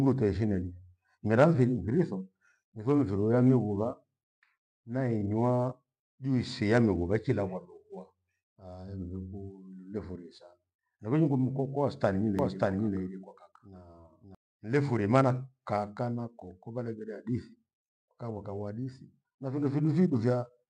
teishineli. Mera mfiri- mfiritho nithomfiririwa mighupha na inywa juice iya ya mighu vachilagha lukwa aha emiruku ndilefurie sana. Neminyiko mkukwoa wastani nilehirikwa kaka naa nilefurie mana kaka na koko phaleghire hadithi ikaphua kaphua hadithi na findo fidu fidu